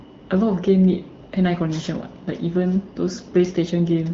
a lot of game need hand eye coordination [what] like even those PlayStation game